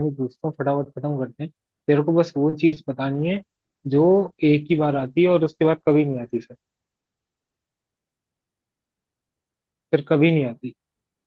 पूछता हूँ फटाफट खत्म करते हैं तेरे को बस वो चीज बतानी है जो एक ही बार आती है और उसके बाद कभी नहीं आती फिर कभी नहीं आती